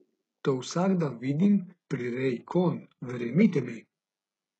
To vsak dan vidim pri reji konj, verjemite mi.